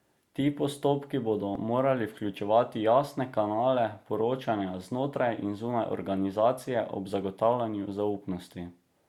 Ti postopki bodo morali vključevati jasne kanale poročanja znotraj in zunaj organizacije ob zagotavljanju zaupnosti.